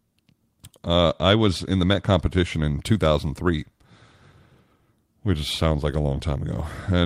uh, I was in the Met competition in 2003, which sounds like a long time ago. And